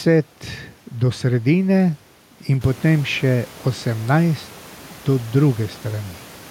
Dvajset do sredine in potem še osemnajst do druge strani.